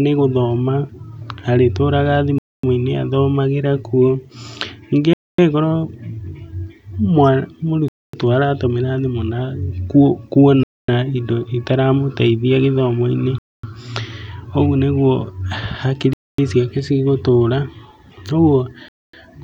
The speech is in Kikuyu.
nĩ gũthoma, arĩtũraga thimũ-inĩ athomagĩra kuo. Ningĩ akorwo mũrutwo aratũmĩra thimũ na kuona indo itaramũteithia gĩthomo-inĩ ũguo nĩ guo hakiri ciake cigũtũra. Toguo